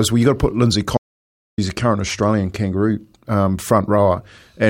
Well, you got to put Lindsay Collins he's a current Australian kangaroo um, front rower, and